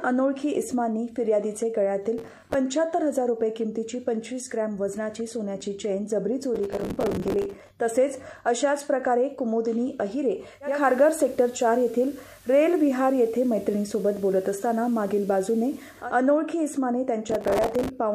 अनोळखी इस्मांनी फिर्यादीचे गळ्यातील पंच्याहत्तर हजार रुपये किमतीची पंचवीस ग्रॅम वजनाची सोन्याची चेन जबरी चोरी करून पळून गेली तसेच अशाच प्रकारे कुमोदिनी अहिरे या खारघर सेक्टर चार येथील रेल विहार येथे मैत्रिणीसोबत बोलत असताना मागील बाजूने अनोळखी इस्माने त्यांच्या गळ्यातील पावणे